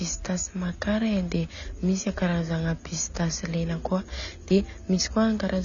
pisitasy makara e, dia misy ankarazagna pisitasy lena kôa, dia misy kôa ankarazagna